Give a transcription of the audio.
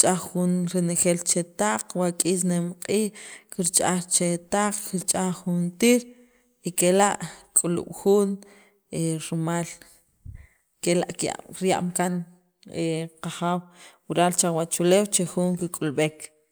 ch'aaj jun rinejeel chetaq' wa' k'is nimq'iij kirch'aj chetaq' kich'aj jun tiir y kela' kik'uluub' jun rimal kela' riyaam kaan qajaw wiral cha weech uleew che jun kik'ulb'eek.